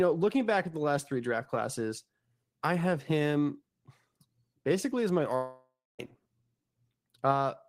know, looking back at the last three draft classes, I have him basically as my uh,